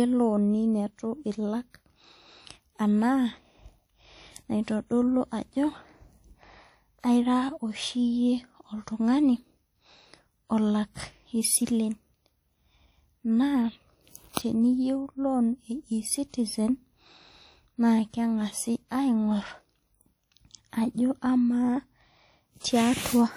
looni neitu ilak. anaa naitodolu ajo aira oshi iyie oltungani olak isilen.na teniyieu loan e citizen na keng'asi aigor ajo amaa tiatua